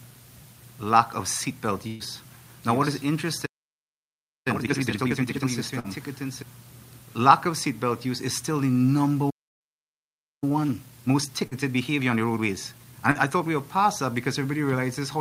lack of seatbelt use. Now, what is interesting, because of the digital U-turn ticketing system, lack of seatbelt use is still the number one most ticketed behavior on the roadways. And I, thought we would pass that because everybody realizes how